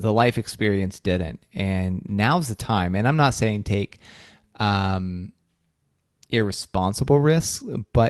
the life experience didn't. And now's the time. And I'm not saying take um, irresponsible risks, but